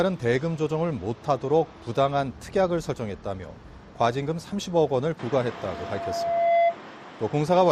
따른 대금 조정을 못하도록 부당한 특약을 설정했다며 과징금 30억 원을 부과했다고 밝혔습니다. 또 공사가